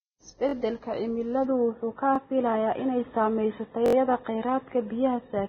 Isbeddelka cimiladu waxa la filayaa inay saamayso tayada kheyraadka biyaha saafiga